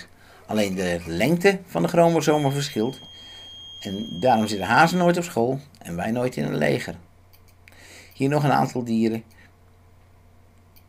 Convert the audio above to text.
Alleen de lengte van de chromosomen verschilt. En daarom zitten hazen nooit op school en wij nooit in een leger. Hier nog een aantal dieren